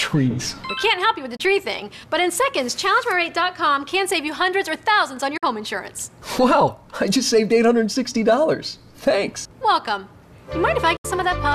trees. We can't help you with the tree thing, but in seconds, challengemyrate.com can save you hundreds or thousands on your home insurance. Wow, I just saved $860. Thanks. Welcome. Do you mind if I get some of that pie?